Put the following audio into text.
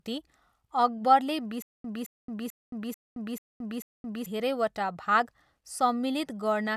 अकबरले धेरैवटा भाग सम्मिलित गर्नाका